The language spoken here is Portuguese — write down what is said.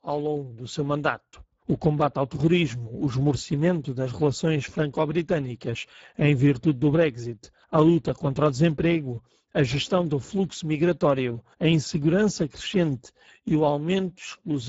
ao longo do seu mandato. O combate ao terrorismo, o esmorecimento das relações franco-britânicas em virtude do Brexit, a luta contra o desemprego, a gestão do fluxo migratório, a insegurança crescente e o aumento explosivo